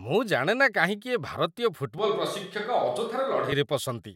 ମୁଁ ଜାଣେ ନା କାହିଁକି ଏ ଭାରତୀୟ ଫୁଟବଲ ପ୍ରଶିକ୍ଷକ ଅଯଥାରେ ଲଢ଼େଇରେ ପଶନ୍ତି।